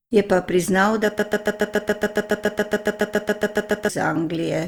Je pa priznal, da iz Anglije.